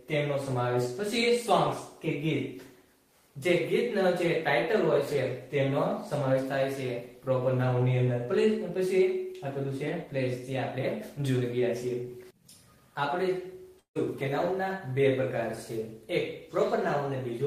તેમનો સમાવેશ પછી સોંગ્સ કે ગીત જે ગીતનો જે ટાઇટલ હોય છે તેમનો સમાવેશ થાય છે પ્રોપર નામની અંદર પછી આપેલું છે પ્લેસ જે આપણે જોઈ ગયા છીએ આપણે જોયું કે નાઉનના બે પ્રકાર છે એક પ્રોપર નાઉન અને બીજો